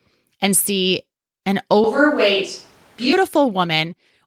and see an overweight, beautiful woman,